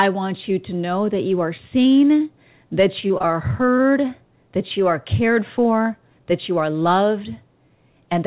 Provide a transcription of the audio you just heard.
I want you to know that you are seen, that you are heard, that you are cared for, that you are loved and